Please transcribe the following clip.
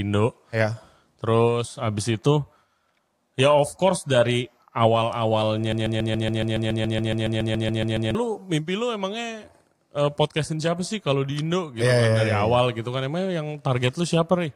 Indo. Ya. Terus abis itu ya of course dari awal-awalnya lu mimpi lu emangnya uh, podcastin siapa sih kalau di Indo gitu yeah, kan yeah, dari yeah, awal gitu kan emang yang target lu siapa nih